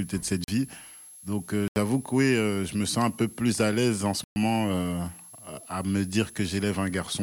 de cette vie. Donc euh, j'avoue que oui, euh, je me sens un peu plus à l'aise en ce moment euh, à me dire que j'élève un garçon